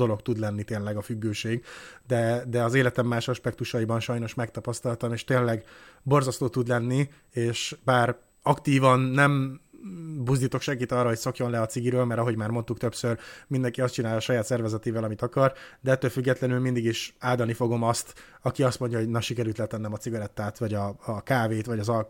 dolog tud lenni tényleg a függőség, de, de az életem más aspektusaiban sajnos megtapasztaltam, és tényleg borzasztó tud lenni, és bár aktívan nem buzdítok segít arra, hogy szokjon le a cigiről, mert ahogy már mondtuk többször, mindenki azt csinálja a saját szervezetével, amit akar, de ettől függetlenül mindig is áldani fogom azt, aki azt mondja, hogy na sikerült letennem a cigarettát, vagy a, a kávét, vagy az